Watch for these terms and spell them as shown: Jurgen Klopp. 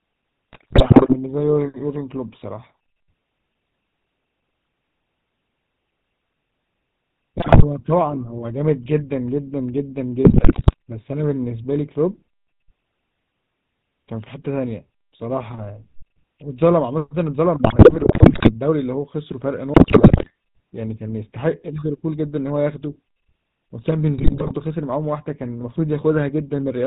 لا انا بالنسبه لي يور- يورجن كلوب بصراحه لا هو طبعا هو جامد جدا جدا جدا جدا بس انا بالنسبه لي كلوب كان في حته ثانيه بصراحه يعني واتظلم عامه اتظلم مع ليفربول في الدوري اللي هو خسره فرق نقطه ده يعني كان يستحق ليفربول جدا ان هو ياخده والتشامبيونز ليج برضه خسر معاهم واحده كان المفروض ياخدها جدا من ريال